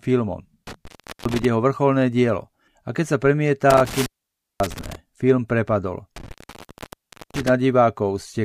filmom. jeho vrcholné dielo. A keď sa premietá, Film prepadol. na divákov. Ste